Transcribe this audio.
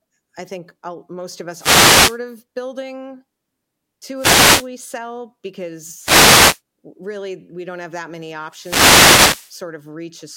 I think uh, most of us are sort of building to eventually sell because really we don't have that many options once you sort of reach a